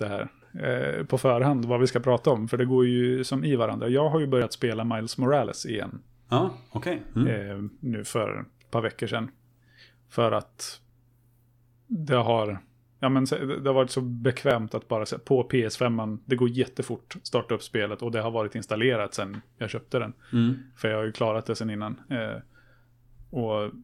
det här eh, på förhand, vad vi ska prata om. För det går ju som i varandra. Jag har ju börjat spela Miles Morales igen. Ja, okej. Okay. Mm. Eh, nu för ett par veckor sedan. För att det har ja, men det har varit så bekvämt att bara på PS5, man, det går jättefort att starta upp spelet och det har varit installerat sedan jag köpte den. Mm. För jag har ju klarat det sedan innan. Eh, och